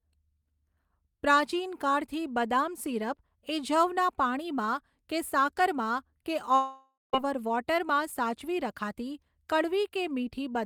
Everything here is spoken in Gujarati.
પ્રાચીનકાળથી બદામ સિરપ એ જવના પાણીમાં કે સાકરમાં કે ફ્લેવર વૉટરમાં સાચવી રખાતી કડવી કે મીઠી